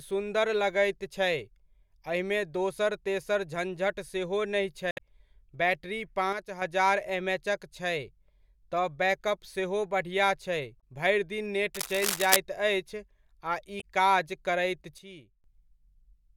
सुन्दर लगैत छै, एहिमे दोसर तेसर झञ्झट सेहो नहि छै, बैट्रि पाँच हजार एम एचक छै, तऽ बैकअप सेहो बढ़िआँ छै। भरि दिन नेट चलि जाइत अछि आ ई काज करैत छी।